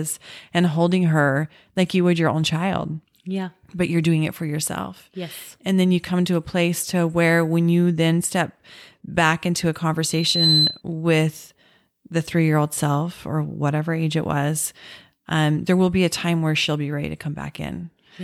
and holding her like you would your own child yeah but you're doing it for yourself yes and then you come to a place to where when you then step back into a conversation with the three year old self or whatever age it was, um, there will be a time where she'll be ready to come back in.